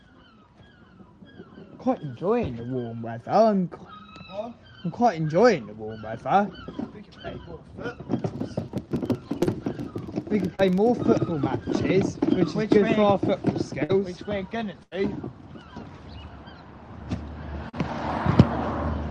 quite enjoying the warm weather. I'm, I'm quite enjoying the warm weather. We could play more football. We play more football matches, which is which good for our football skills. Which we're gonna do.